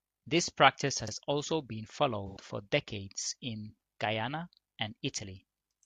This practice has also been followed for decades in Guyana and Italy.